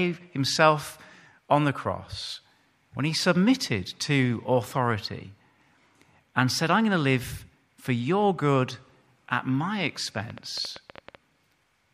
himself on the cross when he submitted to authority and said, I'm going to live for your good at my expense,